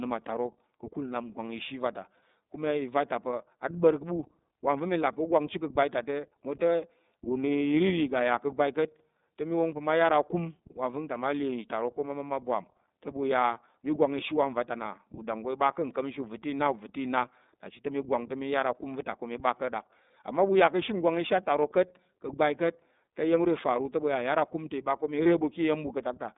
nəm atarok te ka̱kul nnap ggwang ishi va ta kuma iva ta aɓa̱r ɓu mwote o gwang chit ka̱ gbai ta te irirì ga ya ka̱ gbai ta ka̱t, te wong pa̱ mma yar akum, mma le itarok ko ma ɓa mma ma ɓwam, te ɓu ya mi gwang ishi wa nva ta nna udanggo i ɓa ká̱ nka̱mshi uva̱ ta̱ i na uva̱ ta̱ i na, nna chit mi gwang ishi mi yar akum va̱ ta mi ɓa ko ɗak, amma u ya ka̱ ashe nggwang ishi atarok ka̱t, ká̱ gbai ka̱t, te iya̱m iro i faru te ɓu ya nyar akum ta i ɓa ká̱ te mi re ɓu ko ka̱ atak ta.